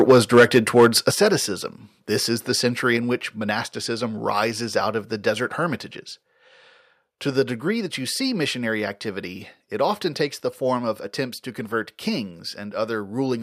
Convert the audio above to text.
was directed towards asceticism. This is the century in which monasticism rises out of the desert hermitages. To the degree that you see missionary activity, it often takes the form of attempts to convert kings and other ruling